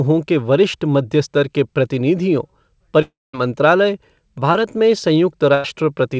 के वरिष्ठ मध्य स्तर के प्रतिनिधियोँ, मंत्रालय, भारत में संयुक्त राष्ट्र